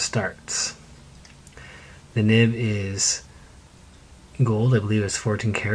starts. The nib is gold, I believe it's 14